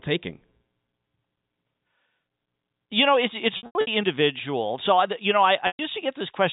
taking? You know, it's it's really individual. So I, you know, I, I used to get this question